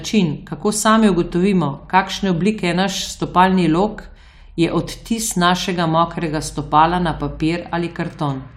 način, kako sami ugotovimo, kakšne oblike je naš stopalni lok, je odtis našega mokrega stopala na papir ali karton.